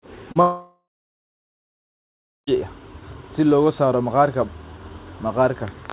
ah si looga saaro maqaarka maqaarka.